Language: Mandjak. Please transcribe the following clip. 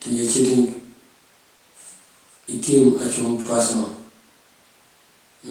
ţí njá cí ţink itíim ancum ufasoŋ